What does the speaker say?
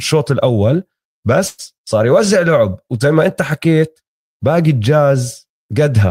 الشوط الاول بس صار يوزع لعب وزي ما انت حكيت باقي الجاز قدها